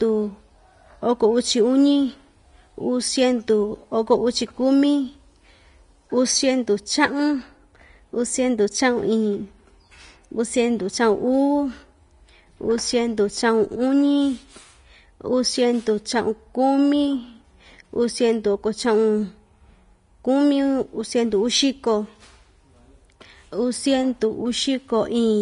oko uchi uñi, uu siendu oko uchi kumi, uu siendu cha'un, uu siendu cha'un iin. uu siendu cha'un uu, uu siendu cha'un uñi, uu siendu cha'un kumi, uu siendu oko cha'un kumi, uu siendu uxiko, uu siendu uxiko iin,